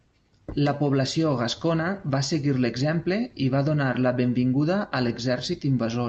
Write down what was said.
La població gascona va seguir l'exemple i van donar la benvinguda a l'exèrcit invasor.